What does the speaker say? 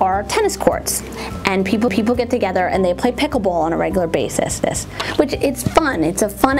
are tennis courts and people get together and they play pickleball on a regular basis, which it's fun. It's a fun